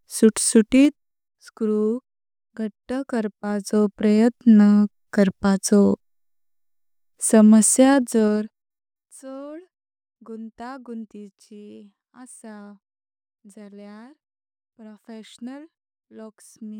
सुत्सुतित स्क्रू घट्ट करपाचो प्रयत्न करपाचो। समस्या जार चड गुंतागुंतिची आस जाल्यार प्रोफेशनल लॉक स्मिथ